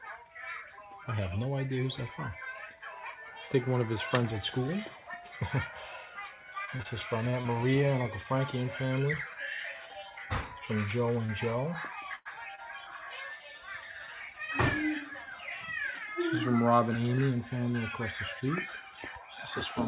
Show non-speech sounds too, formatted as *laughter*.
I have no idea who's that from. I think one of his friends at school. *laughs* this is from Aunt Maria and Uncle Frankie and family. From Joe and Joe. This is from Rob and Amy and family across the street. This is from